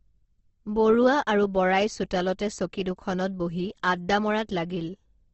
বৰুৱা আৰু বৰাই চোতালতে চকী দুখনত বহি আড্ডা মৰাত লাগিল